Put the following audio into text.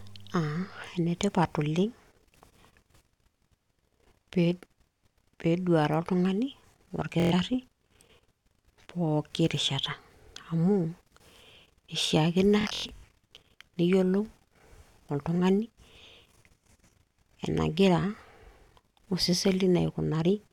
Enetipat oleng' peeduare oltung'ani olkitarri pooki rishata, amu eishiakino ake niyiolou oltung'ani enagira osesen lino aikunari